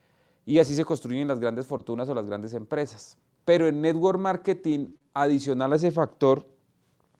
Y así se construyen las grandes fortunas o las grandes empresas. Pero en network marketing adicional a ese factor,